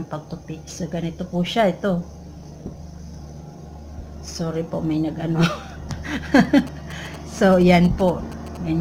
pagtupik. So, ganito po siya. Ito. Sorry po, may nag-ano. so, yan po.